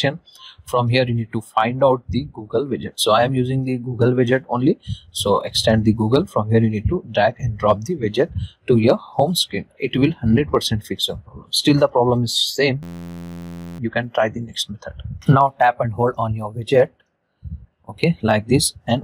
From here, you need to find out the Google widget. So I am using the Google widget only. So extend the Google. From here, you need to drag and drop the widget to your home screen. It will 100% fix your problem. Still, the problem is same. You can try the next method. Now tap and hold on your widget okay like this and